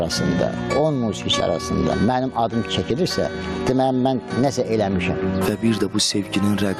arasında, 10 musiqiçi arasında mənim adım çəkilirsə, deməli mən nəsə eləmişəm. Və bir də bu sevginin